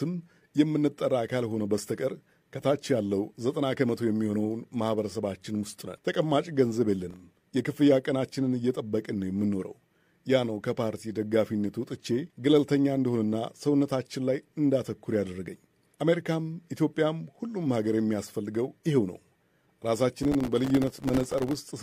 ስም የምንጠራ ካልሆነ በስተቀር ከታች ያለው ዘጠና ከመቶ የሚሆነውን ማኅበረሰባችን ውስጥ ነን። ተቀማጭ ገንዘብ የለንም። የክፍያ ቀናችንን እየጠበቅን ነው የምንኖረው። ያ ነው ከፓርቲ ደጋፊነት ወጥቼ ገለልተኛ እንደሆንና ሰውነታችን ላይ እንዳተኩር ያደረገኝ። አሜሪካም ኢትዮጵያም ሁሉም ሀገር የሚያስፈልገው ይኸው ነው። ራሳችንን በልዩነት መነጸር ውስጥ